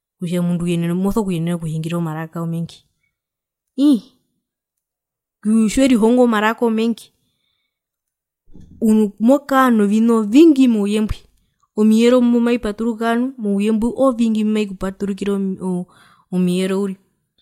kutja omundu uyenena moso kuyenena okuhingira omaraka omengi ii tjiwerihingo maraka omengi mokaa novina ovingi mouye mbwi omiyero mbimavipaturuka nu mouyembwi ovingi mbimavi kupaturukire oo omiyero uriri